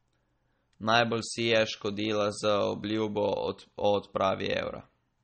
Najbolj si je škodila z obljubo o odpravi evra.